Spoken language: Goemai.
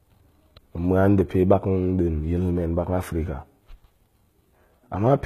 hen ma̱an nda̱ pe nɗin yil men ɓak n africa, amma